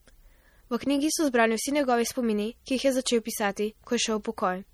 V knjigi so zbrani vsi njegovi spomini, ki jih je začel pisati, ko je šel v pokoj.